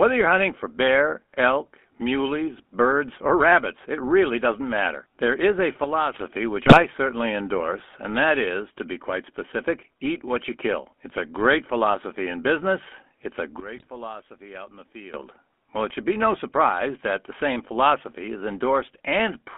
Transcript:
Whether you're hunting for bear, elk, muleys, birds, or rabbits, it really doesn't matter. There is a philosophy which I certainly endorse, and that is, to be quite specific, eat what you kill. It's a great philosophy in business, it's a great philosophy out in the field. Well, it should be no surprise that the same philosophy is endorsed and